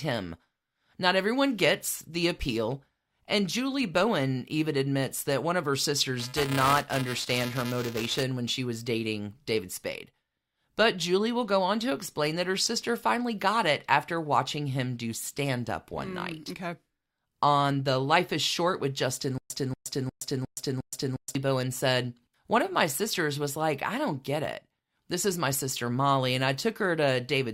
him. Not everyone gets the appeal, and Julie Bowen even admits that one of her sisters did not understand her motivation when she was dating David Spade. But Julie will go on to explain that her sister finally got it after watching him do stand up one mm, night. Okay. On the Life is Short with Justin Bowen said, One of my sisters was like, I don't get it. This is my sister Molly, and I took her to David's